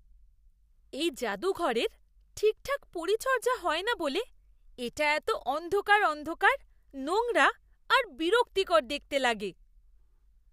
এই জাদুঘরের ঠিকঠাক পরিচর্যা হয় না বলে এটা এতো অন্ধকার অন্ধকার, নোংরা আর বিরক্তিকর দেখতে লাগে।